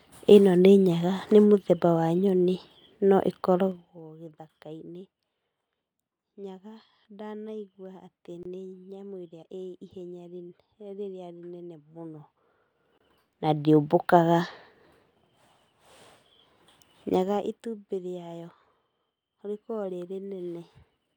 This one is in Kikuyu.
Ĩno nĩ nyaga, nĩ mũthemba wa nyoni, no ĩkoragwo gĩthaka-inĩ, nyaga ndanaigua atĩ nĩ nyamũ ĩrĩa ĩ ihenya rĩrĩa rĩnene mũno, na ndĩũmbũkaga. Nyaga itumbĩ rĩayo rĩkoragwo rĩ rĩnene.